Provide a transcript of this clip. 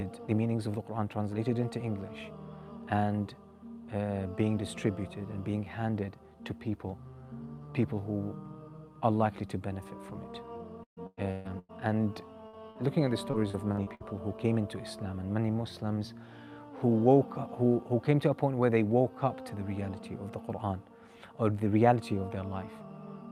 the meanings of the Quran translated into English and uh, being distributed and being handed to people, people who are likely to benefit from it. Um, and looking at the stories of many people who came into Islam and many Muslims who woke up, who, who came to a point where they woke up to the reality of the Quran or the reality of their life.